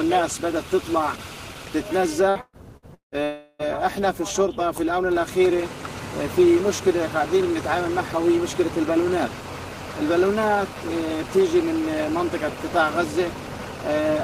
والناس بدأت تطلع تتنزه آه، احنا في الشرطة في الآونة الأخيرة في مشكلة قاعدين بنتعامل معها وهي مشكلة البالونات البالونات بتيجي من منطقة قطاع غزة